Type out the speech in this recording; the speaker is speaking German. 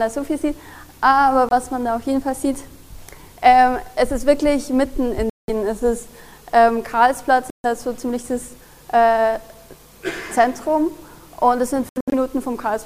da so viel sieht, aber was man da auf jeden Fall sieht, ähm, es ist wirklich mitten in Wien. Es ist, ähm, Karlsplatz ja so ziemlich das äh, Zentrum und es sind fünf Minuten vom Karlsplatz